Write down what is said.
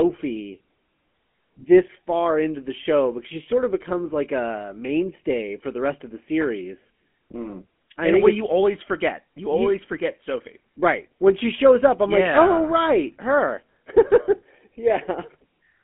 this far into the show because she sort of becomes like a mainstay for the rest of the series. Mm. I in a way you always forget. You always you, forget Sophie. Right. When she shows up, I'm yeah. like, oh right, her. yeah.